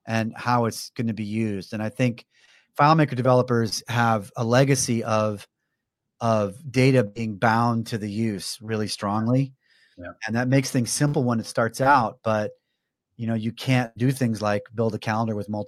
and how it's going to be used. And I think FileMaker developers have a legacy of of data being bound to the use really strongly. Yeah. And that makes things simple when it starts out, but you know, you can't do things like build a calendar with multiple